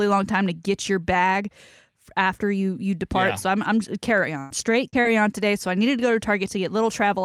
long time to get your bag after you you depart. Yeah. So I'm I'm carry on straight carry on today. So I needed to go to Target to get little travel